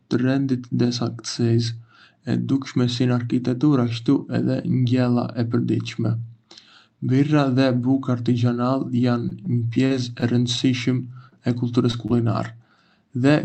të rendit dhe saktësisë, e dukshme si në arkitekturë ashtu edhe në gjella e përditshme. Birra dhe buka artizanale janë një pjesë e rëndësishme e kulturës kulinare, dhe